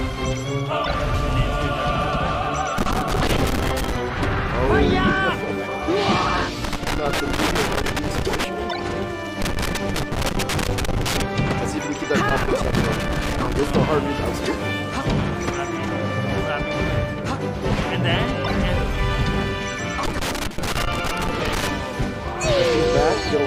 Oh. Not the Miho SD special. Let's see if we keep that conflict separate. This will hard me gonna